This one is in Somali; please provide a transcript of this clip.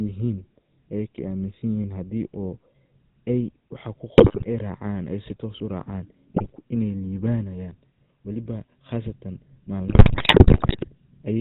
aaminsan yihin hadii oo ay waxa kuqoran ay racaan ay si toos uracaan ay libanayan, weliba qasatan malmaha axada ayay